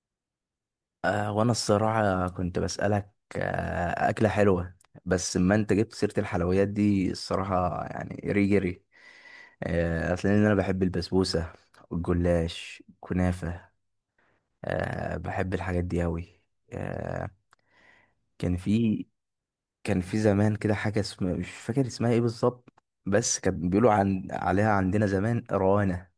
آه وانا الصراحة كنت بسألك آه أكلة حلوة بس ما انت جبت سيرة الحلويات دي الصراحة يعني ريجري ري آه أصل انا بحب البسبوسة الجلاش كنافة آه بحب الحاجات دي أوي آه كان في كان في زمان كده حاجة اسمها مش فاكر اسمها ايه بالظبط بس كانت بيقولوا عن عليها عندنا زمان روانة